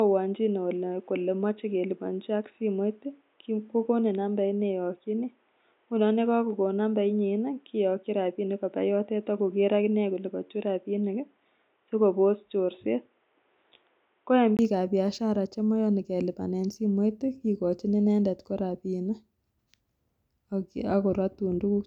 ole kole moche kelipanchi aki simoit kokonin numbait neeyokyini, ngunon yekokoko numbainyin kyokyin rapinik kopaa yotet akokere akinee kole kochut rapinik sikopos chorset ko en biikab biashara chemoyoni kelipanen simoit kikochin inendet ko rapinik akorotun tukuk